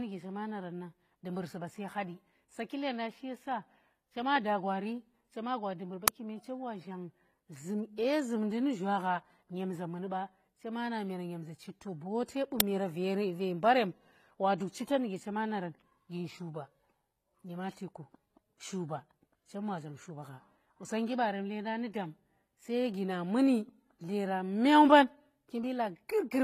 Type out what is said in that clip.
nu ge chema naran nang dumbur suba sai hadi saki lenda shiyasa chema da gwari chema gwa dumbur ba kime chem wa zhang zum dye zumndi nu zhwa gha nyem zamun ba, cema na meera nyem za chit to bote bu meera ve mba rem wa duk chitan nuge chema naa ran, gin shu- ba nyimatli ku shu- ba chem wa zhang shu- ba gha qusonggi barem lenda nu daam se gina muni dlera myau mban, kimbilya gurgur